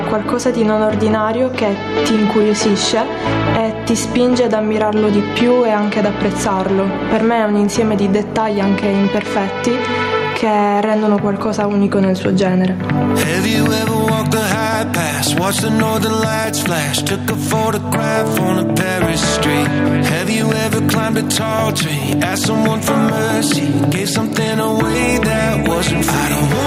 qualcosa di non ordinario che ti incuriosisce e ti spinge ad ammirarlo di più e anche ad apprezzarlo. Per me è un insieme di dettagli anche imperfetti che rendono qualcosa unico nel suo genere. Have you ever walked a high pass, watched the northern lights flash, took a photograph on a Paris street? Have you ever climbed a tall tree, asked someone for mercy?